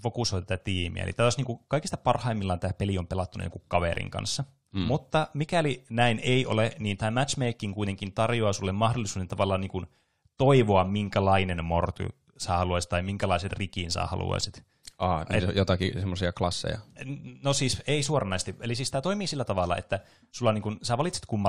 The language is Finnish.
fokusoitu tätä tiimiä. Eli tämä olisi niin kaikista parhaimmillaan tämä peli on pelattu niin kaverin kanssa. Mm. Mutta mikäli näin ei ole, niin tämä matchmaking kuitenkin tarjoaa sulle mahdollisuuden tavallaan niin kuin toivoa, minkälainen morty sä haluaisit tai minkälaisen rikin sä haluaisit. Aa, niin Et, jotakin semmoisia klasseja. No siis ei suoranaisesti. Eli siis tämä toimii sillä tavalla, että sulla niin kuin sä valitset kummalla